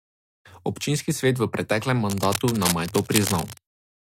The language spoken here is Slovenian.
Občinski svet v preteklem mandatu nama je to priznal.